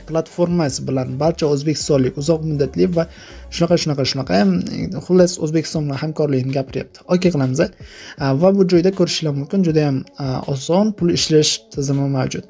platformasi bilan barcha o'zbekistonlik uzoq muddatli va shunaqa shunaqa shunaqa xullas o'zbekiston bilan hamkorlikni gapiryapti okey qilamiz va bu joyda ko'rishinglar mumkin juda yam oson pul ishlash tizimi mavjud